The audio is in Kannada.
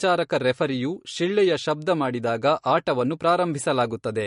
ರೆಫರಿಯು ಶಿಳ್ಳೆಯ ಶಬ್ದ ಮಾಡಿದಾಗ ಆಟವನ್ನು ಪ್ರಾರಂಭಿಸಲಾಗುತ್ತದೆ.